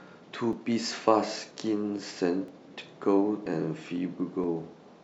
Skin Ceuticals and Fibogel